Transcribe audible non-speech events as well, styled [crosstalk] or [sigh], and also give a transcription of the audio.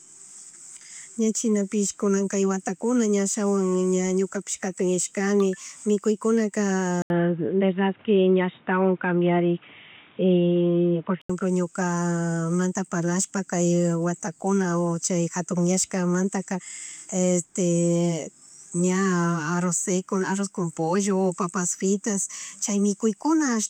Ña chinapish kunanka kay watakuna ña ashawan ñukapapih jatuyashkani [noise] mikuykunaka [hesitation] verdad que ña ashtawan kambiark [noise] por ejemplo ñukamanta parlashpa kay watakuna o chay jatun yashkamanta este [hesitation] ña arroz seco, arroz con pollo, o papas fritas chay mikuykuna